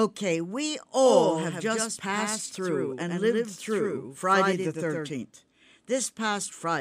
Okay, we all have just passed through and lived through Friday the 13th. This past Friday